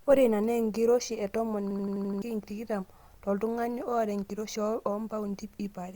Ore ina na enkiroshi e tomon tikitam toltungani oota enkiroshi e paundi iip are.